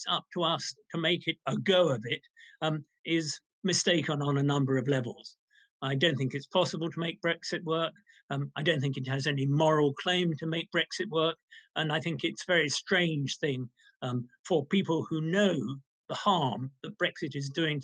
up to us to make it a go of it um, is mistaken on a number of levels. I don't think it's possible to make Brexit work. Um, I don't think it has any moral claim to make Brexit work. And I think it's a very strange thing um, for people who know the harm that Brexit is doing